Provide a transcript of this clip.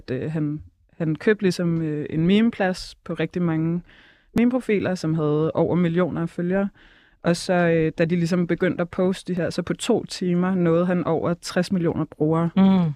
at øh, han, han købte ligesom øh, en memeplads på rigtig mange meme-profiler, som havde over millioner af følgere. Og så, øh, da de ligesom begyndte at poste de her, så på to timer nåede han over 60 millioner brugere. Mm.